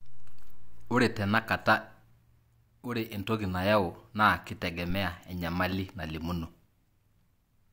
ore tena kata ore entoki nayau na kitegemea enyamali nalimuno.